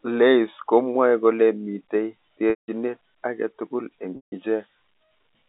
LAYS komwae kole mitei terjinet agetugul eng ichek.